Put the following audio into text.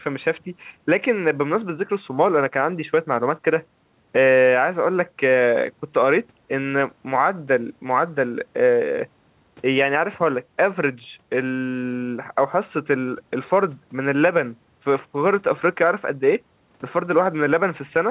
في مشافتي لكن بمناسبة ذكر الصومال أنا كان عندي شوية معلومات كده آه، عايز أقولك آه، كنت قريت إن معدل معدل آه، يعني عارف هقول لك افريج ال... او حصه ال- الفرد من اللبن في في قاره افريقيا عارف قد ايه الفرد الواحد من اللبن في السنه